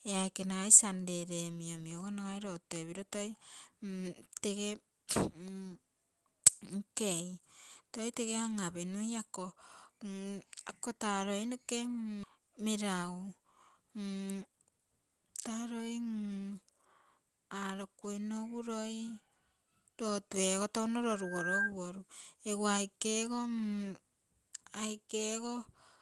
ee aike nagai ed omi ogo nagai lotue piro toi tege nkei, toi tege an-apinui ako taa loinoke meragui taa loik, arokuinogu loi lotue ogo touno lorugoroguo ru egu aike ogo, aike ogo